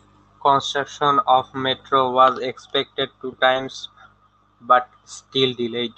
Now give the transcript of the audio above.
Construction of metro was expected two times but still delayed.